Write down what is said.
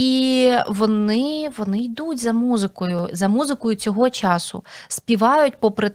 і вони вони йдуть за музикою, за музикою цього часу, співають, попри